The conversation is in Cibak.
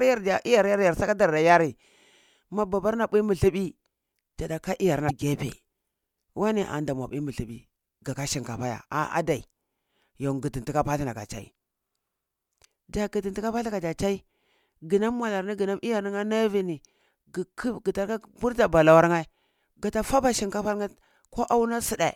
diya sakardar yari mua babara bui mulluɓi, jada ka iyarna gete wane a da mu bui muthiɓi gaka shinkafa ya ah adai yo ngilhi ntika pathu ni ka chai ja nkiti ntika pathu ka za chai nginam mualar ni ginam iyarni na yivi ni, gi burta balornye gata faba shinkatarnye ko auna suɓai